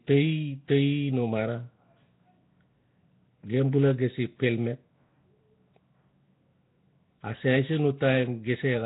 ta ee-ta ee no mara. gem se pelmet ase aisa no time ge se